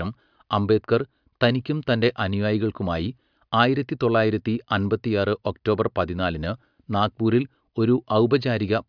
അംബേദ്കർ തനിക്കും തന്റെ അനുയായികൾക്കുമായി ആയിരത്തി തൊള്ളായിരത്തി അമ്പത്തിയാറ് ഒക്ടോബർ പതിനാലിന് നാഗ്പൂരിൽ ഒരു ഔപചാരിക